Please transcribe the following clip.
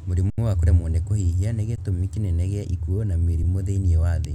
Mũrimũ wa kũremwo nĩ kũhihia nĩ gĩtũmi kĩnene gĩa ikuũ na mĩrimũ thĩiniĩ wa thĩ